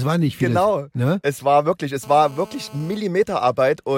war nicht viel. Genau. Ne? Es war wirklich, es war wirklich Millimeterarbeit und